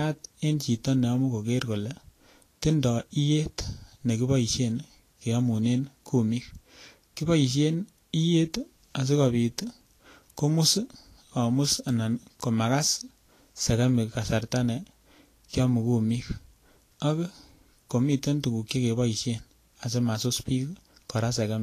en chito neamu koker kole tindoi iyet nekiaboishen keamune kenemu kumik kiboishen iyet asikobit komus ana komakas sikemik kasarta nekiamun kumik ak koniton tukuk chekeboishen asimasus biik kora sekemik